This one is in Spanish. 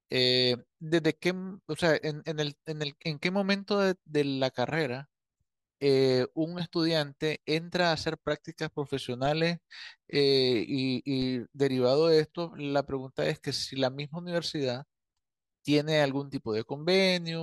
eh, ¿desde qué, m- o sea, en, en el, en el, en qué momento de de la carrera? eh, un estudiante entra a hacer prácticas profesionales eh, y, y derivado de esto, la pregunta es que si la misma universidad tiene algún tipo de convenio